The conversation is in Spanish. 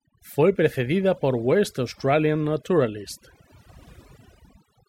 Fue precedida por "West Australian Naturalist.